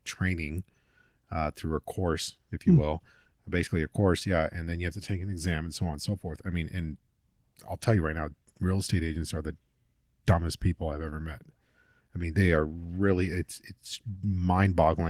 training uh, through a course, if you mm will, basically a course, yeah, and then you have to take an exam and so on and so forth. I mean, and I'll tell you right now, real estate agents are the dumbest people I've ever met. I mean, they are really it's it's mind-boggling